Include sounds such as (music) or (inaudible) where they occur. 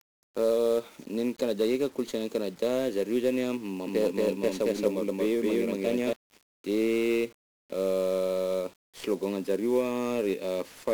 (hesitation) Nen'i Kanada heky an, kolontsainan'i Kanada zareo zany an, mampia- mampiasa olona marobe magnerantany an de (hesitation) slogan anjareo a re a